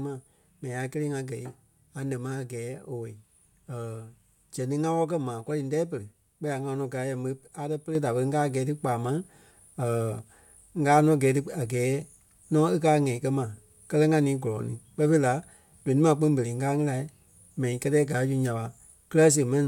ma mɛni ŋai kélee ŋa gɛi a lɛ́ ma a gɛɛ owei zɛŋ ti ŋá wɔ́lɔ kɛ́ maa kɔri ńɛ̂i pere kpɛɛ la ŋa nɔ gaa yɛ ḿve a tɔɔ pɛ́lɛ da ɓé ŋ́gaa gɛ̀ ti kpaa máŋ ŋ́gaa nɔ gɛ̀ ti a gɛɛ nɔ e kɛ́ a ŋɛ́i kɛ ma, Kɛlɛ ŋá ni gɔlɔŋ ni kpɛɛ fêi la lonii ma kpîŋ berei ŋ́gaa ŋí la mɛni kɛtɛ gaa zu nya ɓa kírɛ siɣe mɛni